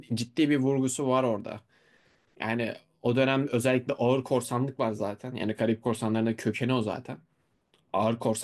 ciddi bir vurgusu var orada. Yani o dönem özellikle ağır korsanlık var zaten. Yani Karayip korsanlarının kökeni o zaten. Ağır korsanlığı